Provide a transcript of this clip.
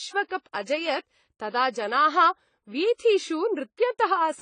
विश्वकप् अजयत् तदा जनाः वीथिषु नृत्यन्तः आसन्।